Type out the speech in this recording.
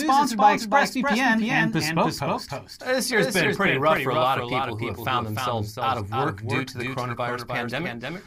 News is sponsored by ExpressVPN and Bespoke Post. This year's been pretty rough for a lot of people who have found themselves out of work due to the coronavirus pandemic.